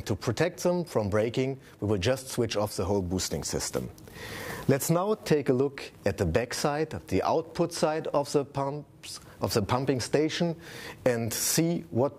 to protect them from breaking, we will just switch off the whole boosting system. Let's now take a look at the side, the output side of the pumps, of the pumping station and see what